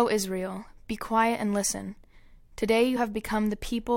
O Israel, be quiet and listen. Today you have become the people